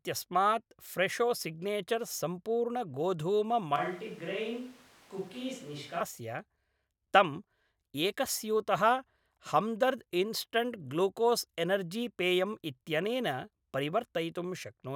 इत्यस्मात् Fresho signature सम्पूर्णगोधूममल्टिग्रैन् cookies निष्कास्य तं एकस्यूतः हम्दर्द् इन्स्टण्ट् ग्लूकोस् एनर्जी पेयम् इत्यनेन परिवर्तयितुं शक्नोषि